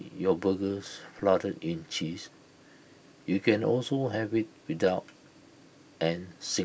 your burgers flooded in cheese you can also have IT without and